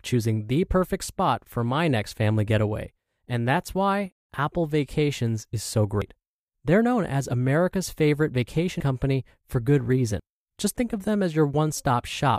choosing the perfect spot for my next family getaway, and that's why Apple Vacations is so great. They're known as America's favorite vacation company for good reason. Just think of them as your one stop shop